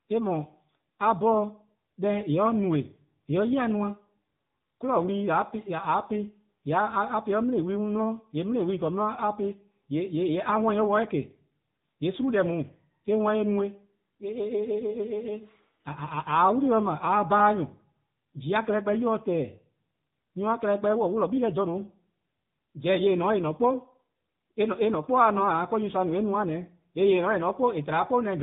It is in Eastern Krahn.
Eh :mor a 'bhorn deh :eh 'ye-a nno-eh :eh ;ye-a 'yi-dih :nmor, 'kwi'nehbo: wli+ :mor :a po-ih, :yee' a po-ih 'de mleen wlu+ 'di, :yee' 'mleen wlu+ :en :korn 'di a po-ih-a, :yee' a worn-ih dih 'weh :n-ehke, :yee' 'kpa-gwie: :deh :daa eh 'worn eh no-eh. :a se 'wlii 'ble :a se bhaan-nyor:+, :jii:-a klehkpeh se :teneh-dih:, nyor+-a klehkpeh an-a' 'wluh-dih 'gle :dha :due':jii-eh :en :ne-a 'kpo, eh-: 'kpo :ne-eh :dao' :kaa nyorsoa no eh no-a :neh 'o, :yee' :yeh eh tba 'o 'zorn dih :eh :ne-a